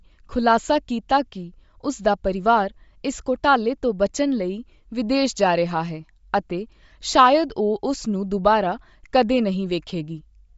ਖੁਲਾਸਾ ਕੀਤਾ ਕਿ ਉਸ ਦਾ ਪਰਿਵਾਰ ਇਸ ਘੁਟਾਲੇ ਤੋਂ ਬਚਣ ਲਈ ਵਿਦੇਸ਼ ਜਾ ਰਿਹਾ ਹੈ ਅਤੇ ਸ਼ਾਇਦ ਉਹ ਉਸ ਨੂੰ ਦੁਬਾਰਾ ਕਦੇ ਨਹੀਂ ਵੇਖੇਗੀ।